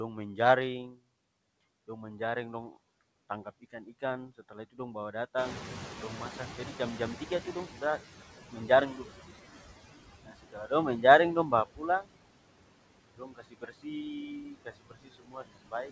dong menjaring, dong tangkap ikan-ikan. Setelah itu, dong bawa datang, dong masak. Jadi, jam-jam tiga itu dong sudah menjaring dulu. Nah setelah dong menjring, dong bawa pulang, dong kasih bersih. Kasih bersih semua dengan baik,